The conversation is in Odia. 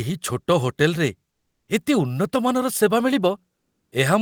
ଏହି ଛୋଟ ହୋଟେଲରେ ଏତେ ଉନ୍ନତ ମାନର ସେବା ମିଳିବ, ଏହା